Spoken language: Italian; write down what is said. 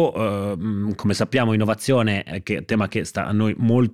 Eh, mm, come sappiamo, innovazione è un tema che sta a noi molto